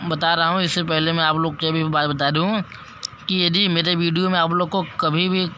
बता रहा हूँ इससे पहले मैं आप लोग के भी बात बता दूँ कि यदि मेरे वीडियो में आप लोग को कभी भी